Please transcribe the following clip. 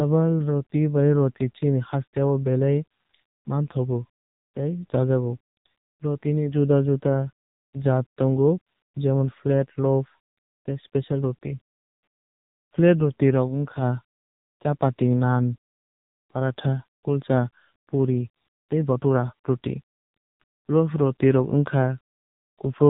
Double roti ba roti chini hasteo belai manthogo tei chajago. Roti ni juda juda jaat tongo jemon flat loaf tei special roti. Flat roti rok wngkha chapati naan paratha kulcha puri tei bhatura roti. Loaf roti rok wngkha kufur